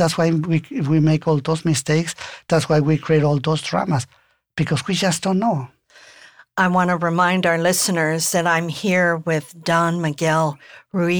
That's why we, we make all those mistakes. That's why we create all those dramas, because we just don't know. I want to remind our listeners that I'm here with Don Miguel